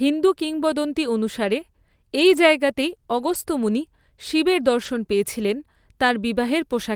হিন্দু কিংবদন্তি অনুসারে, এই জায়গাতেই অগস্ত্য মুনি শিবের দর্শন পেয়েছিলেন তাঁর বিবাহের পোশাকে।